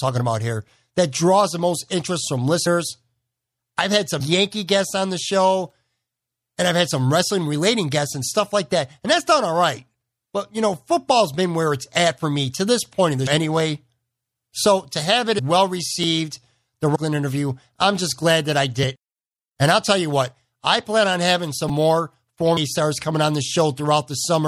talking about here, that draws the most interest from listeners. I've had some Yankee guests on the show, and I've had some wrestling relating guests and stuff like that. And that's done all right. But, you know, football's been where it's at for me to this point in the anyway. So to have it well received, the Strickland interview, I'm just glad that I did it. And I'll tell you what, I plan on having some more former stars coming on the show throughout the summer